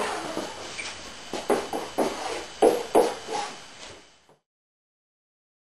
let's come back here and